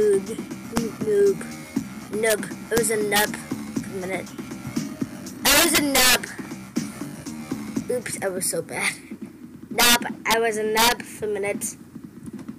Noob. Noob. Noob. It was a noob minute. I was a nub. Oops, I was so bad. Nub, I was a nub for a minute.